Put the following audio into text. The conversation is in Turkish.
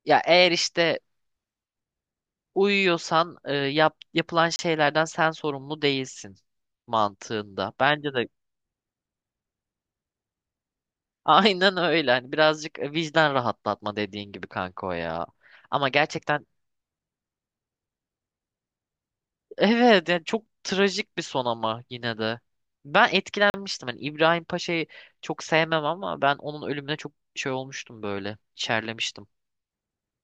Ya eğer işte uyuyorsan e, yap, yapılan şeylerden sen sorumlu değilsin mantığında. Bence de Aynen öyle. Hani birazcık e, vicdan rahatlatma dediğin gibi kanka o ya. Ama gerçekten evet yani çok trajik bir son ama yine de. Ben etkilenmiştim. Hani İbrahim Paşa'yı çok sevmem ama ben onun ölümüne çok şey olmuştum böyle. İçerlemiştim.